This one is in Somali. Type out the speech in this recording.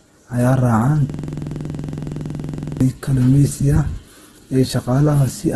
ayaa gacan kalluumaysatada ay shaqadooda si